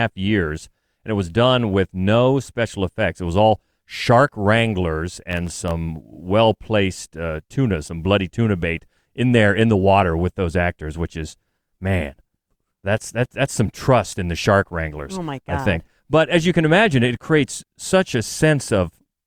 half years and it was done with no special effects. It was all shark wranglers and some well placed uh, tuna, some bloody tuna bait in there in the water with those actors, which is, man, that's that's that's some trust in the shark wranglers. Oh my god! I think, but as you can imagine, it creates such a sense of